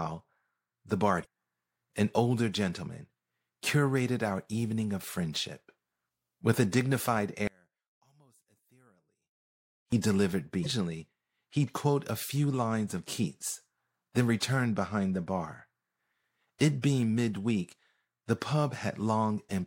while, the bartender, an older gentleman, curated our evening of friendship. With a dignified air, almost ethereally, he delivered Occasionally, he'd quote a few lines of Keats, then return behind the bar. It being midweek, the pub had long